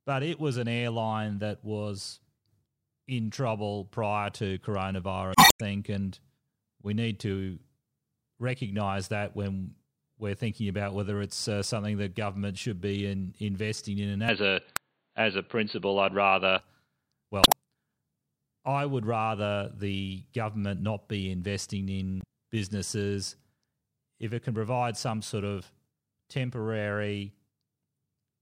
but it was an airline that was in trouble prior to coronavirus, think, and we need to recognise that when we're thinking about whether it's uh, something that government should be in, investing in. And as a as a principle, I'd rather, well, I would rather the government not be investing in businesses if it can provide some sort of temporary